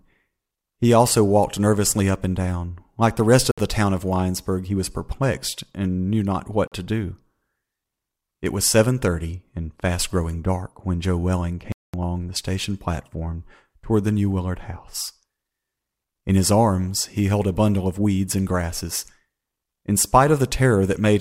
He also walked nervously up and down. Like the rest the town of Winesburg, he was perplexed and knew not what to do. It was 7:30 and fast growing dark when Joe Welling came along the station platform toward the New Willard house. In his arms, he held a bundle of weeds and grasses. In spite of the terror that made